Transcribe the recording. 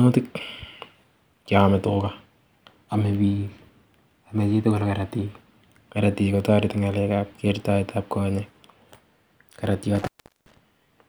minutik chopo tuga amei pik minutik ak karatiek. karatik kotareti eng ngalek ap kertaet ap kochek. karatiat